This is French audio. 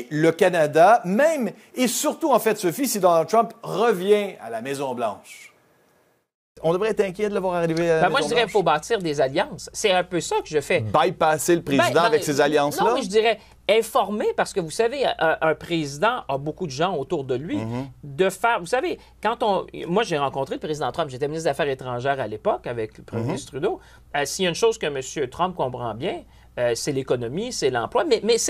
le Canada, même et surtout en fait, Sophie, si Donald Trump revient à la Maison-Blanche. On devrait être inquiet de l'avoir arrivé arriver à ben, Moi, je dirais qu'il faut bâtir des alliances. C'est un peu ça que je fais. Bypasser le ben, président avec ces alliances-là? Non, mais je dirais informer, parce que vous savez, un, président a beaucoup de gens autour de lui, mhm. de faire... Vous savez, quand on... Moi, j'ai rencontré le président Trump. J'étais ministre des Affaires étrangères à l'époque avec le premier ministre mhm. Trudeau. Euh, s'il y a une chose que M. Trump comprend bien, euh, c'est l'économie, c'est l'emploi, mais, mais c'est